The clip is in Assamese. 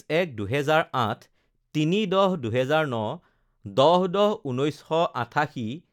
এক দুহেজাৰ আঠ, তিনি দহ দুহেজাৰ ন, দহ দহ ঊনৈছশ আঠাশী,